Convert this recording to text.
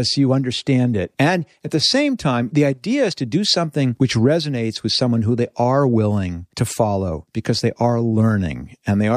you understand it. And at the same time, the idea is to do something which resonates with someone who they are willing to follow because they are learning and they are